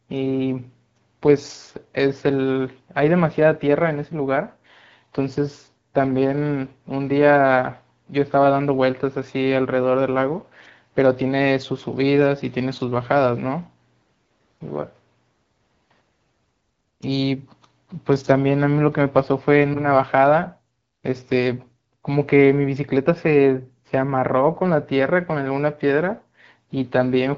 Y pues es el hay demasiada tierra en ese lugar. Entonces, también un día yo estaba dando vueltas así alrededor del lago, pero tiene sus subidas y tiene sus bajadas, ¿no? Igual. Y pues también a mí lo que me pasó fue en una bajada, este, como que mi bicicleta se, se amarró con la tierra, con alguna piedra, y también